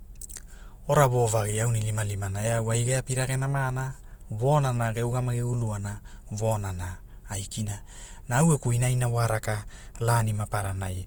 ora vovagi aunilimalimana e au ai ge api rage namana, vonana ge ugamagi uluana vonana, aikina. Na au geku inaina wa raka lani maparanai.